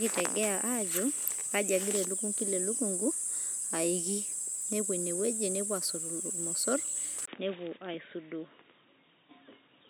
kitegemea kaji egira elukungu ino aiki